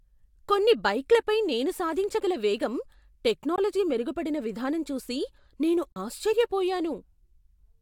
కొన్ని బైక్లపై నేను సాధించగల వేగం, టెక్నాలజీ మెరుగుపడిన విధానం చూసి నేను ఆశ్చర్యపోయాను.